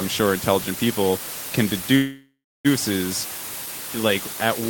I'm sure, intelligent people, can deduce is like at